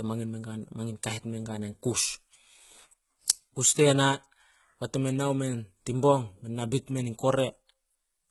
mangin ke mangin kahet men guanai kus. Kus tena, poat emen nao men tin bong, men na bit men in kore,